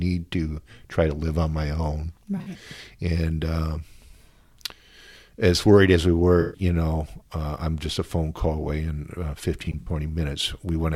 need to try to live on my own. Right. And uh, as worried as we were, you know, uh, I'm just a phone call away in uh, 15, 20 minutes. We went